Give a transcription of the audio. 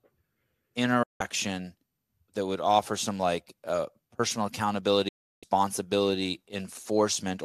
interaction that would offer some like uh, personal accountability responsibility enforcement,